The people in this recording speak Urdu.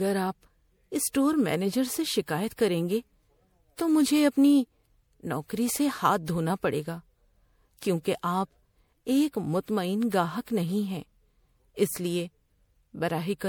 اگر آپ اسٹور مینیجر سے شکایت کریں گے تو مجھے اپنی نوکری سے ہاتھ دھونا پڑے گا کیونکہ آپ ایک مطمئن گاہک نہیں ہیں، اس لیے براہ